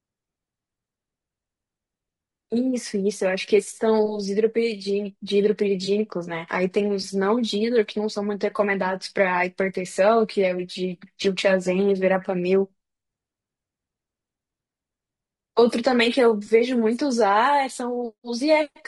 Isso, isso. Eu acho que esses são os hidropiridí- dihidropiridínicos, né? Aí tem os não dihidro, que não são muito recomendados para hipertensão, que é o de diltiazem, verapamil. Outro também que eu vejo muito usar são os IECAs,